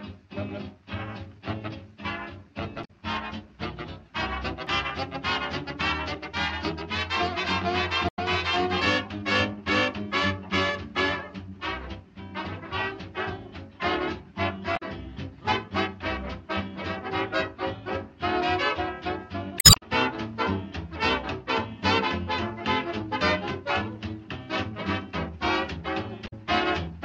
Douglas.